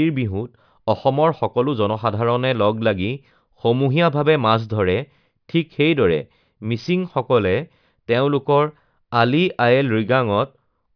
বিহুত অসমৰ সকলো জনসাধাৰণে লগ লাগি সমূহীয়াভাৱে মাছ ধৰে ঠিক সেইদৰে মিছিংসকলে তেওঁলোকৰ আলি আঃয়ে লৃগাঙত